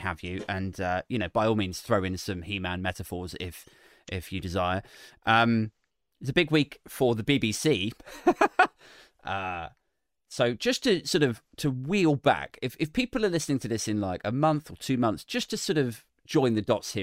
have you, and uh, you know, by all means, throw in some He-Man metaphors if if you desire. Um, it's a big week for the BBC. uh, so just to sort of to wheel back, if if people are listening to this in like a month or two months, just to sort of join the dots here